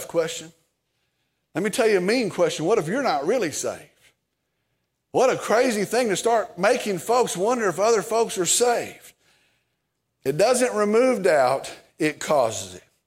question. Let me tell you a mean question. What if you're not really saved? What a crazy thing to start making folks wonder if other folks are saved. It doesn't remove doubt, it causes it.